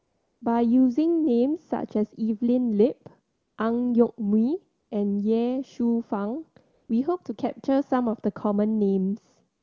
by using names such as Evelyn Lip Ang Yoke Mooi and Ye Shufang we hope to capture some of the common names